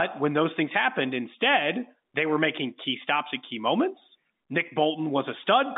when those things happened, instead, they were making key stops at key moments. Nick Bolton was a stud.